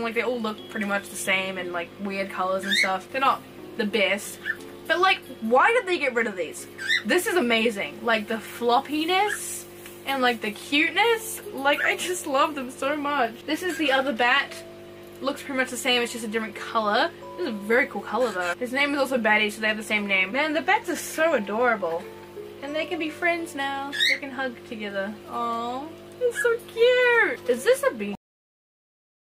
like they all look pretty much the same and like weird colors and stuff. They're not the best. But like, why did they get rid of these? This is amazing. Like the floppiness and like the cuteness. Like I just love them so much. This is the other bat. Looks pretty much the same, it's just a different color. This is a very cool color though. His name is also Batty, so they have the same name. Man, the bats are so adorable. And they can be friends now. They can hug together. Aww. It's so cute! Is this a Beanie